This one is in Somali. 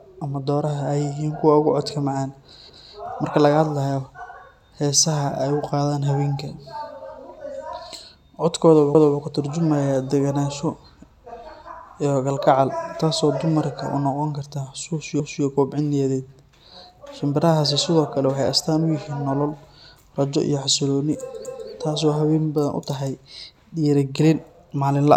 ama dhooraha ay yihiin kuwa ugu codka macaan marka laga hadlayo heesaha ay u qaadaan haweenka. Codkooda wuxuu ka tarjumayaa degenaansho iyo kalgacal, taas oo dumarka u noqon karta xasuus iyo kobcin niyadeed. Shimbirahaasi sidoo kale waxay astaan u yihiin nolol, rajo iyo xasillooni taasoo haween badan u tahay dhiirrigelin maalinle